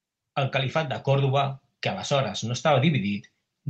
El califat de Còrdova, que aleshores no estava dividit,